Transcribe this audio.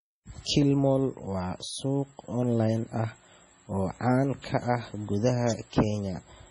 Kilimall waa suuq online ah oo caan ka ah gudaha Kenya,